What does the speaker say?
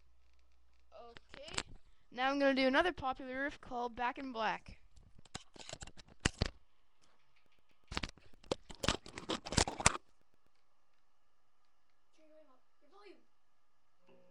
to do another popular riff called Back in Black.